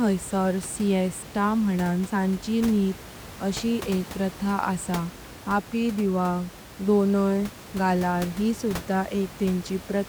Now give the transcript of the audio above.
हायसार मनन सांछी निद आशि एक प्रथा आसा, पापी दिवाप दोनय गलांचेर यी सुधा एक तेंची प्रथा,